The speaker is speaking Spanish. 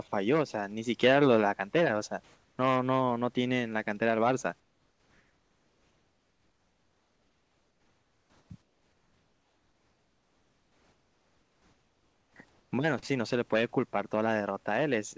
falló, o sea, ni siquiera lo de la cantera, o sea, no, no, no tiene en la cantera el Barça. Bueno, sí, no se le puede culpar toda la derrota a él, es,